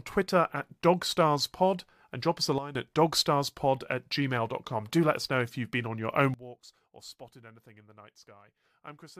Twitter at DogstarsPod and drop us a line at dogstarspod at gmail.com. Do let us know if you've been on your own walks or spotted anything in the night sky. I'm Chris